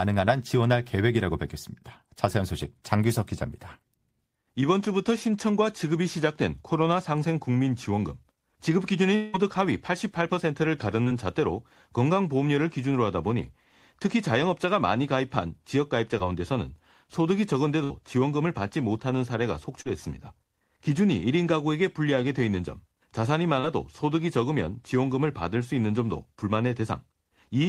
가능한 한 지원할 계획이라고 밝혔습니다. 자세한 소식 장규석 기자입니다. 이번 주부터 신청과 지급이 시작된 코로나 상생 국민 지원금. 지급 기준인 소득 하위 88%를 가르는 잣대로 건강보험료를 기준으로 하다 보니 특히 자영업자가 많이 가입한 지역 가입자 가운데서는 소득이 적은데도 지원금을 받지 못하는 사례가 속출했습니다. 기준이 1인 가구에게 불리하게 돼 있는 점, 자산이 많아도 소득이 적으면 지원금을 받을 수 있는 점도 불만의 대상. 이의